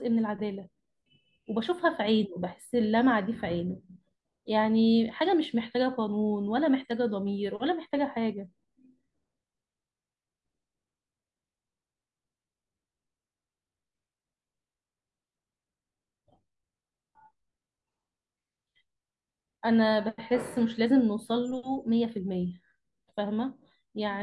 من العداله وبشوفها في عينه بحس اللمعه دي في عينه يعني حاجه مش محتاجه قانون ولا محتاجه ضمير ولا محتاجه حاجه انا بحس مش لازم نوصل له 100% فاهمه